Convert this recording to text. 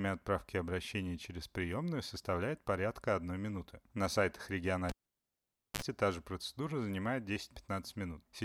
отправки обращения через приемную составляет порядка одной минуты. На сайтах региональных власти та же процедура занимает 10-15 минут.